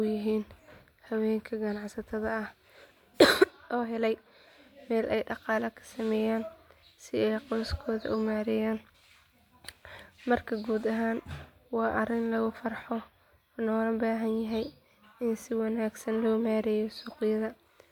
yihiin haweenka ganacsatada ah oo helaya meel ay dhaqaale ka sameeyaan si ay qoyskooda u maareeyaan marka guud ahaan waa arrin lagu farxo loona baahan yahay in si wanaagsan loo maareeyo suuqyada